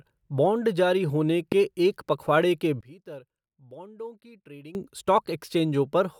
bond जारी होने के एक पखवाड़े के भीतर बॉण्डों की ट्रेडिंग स्टॉक एक्सचेंजों पर